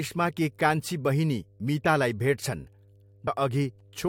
करिश्माकी कान्छी बहिनी मीतालाई भेट्छन्, वर्षअघि